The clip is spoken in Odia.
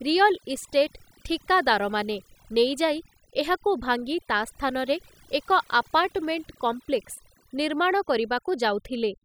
ରିୟଲ ଇଷ୍ଟେଟ ଠିକାଦାରମାନେ ନେଇଯାଇ ଏହାକୁ ଭାଙ୍ଗି ତା ସ୍ଥାନରେ ଏକ ଆପାର୍ଟମେଣ୍ଟ କମ୍ପ୍ଲେକ୍ସ ନିର୍ମାଣ କରିବାକୁ ଯାଉଥିଲେ,